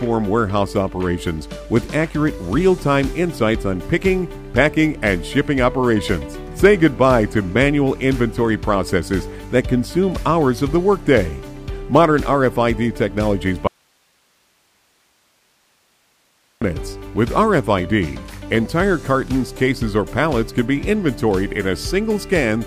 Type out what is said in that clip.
warehouse operations with accurate real time insights on picking, packing, and shipping operations. Say goodbye to manual inventory processes that consume hours of the workday. Modern RFID technologies by minutes. With RFID, entire cartons, cases, or pallets could be inventoried in a single scan